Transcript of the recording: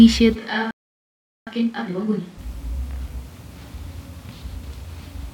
temisiet ab Keny ak Nebo Nguni?